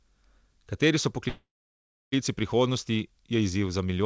Kateri so poklici prihodnosti, je izziv za